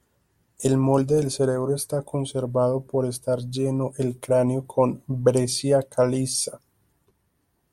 El molde del cerebro está conservado por estar lleno el cráneo con breccia caliza.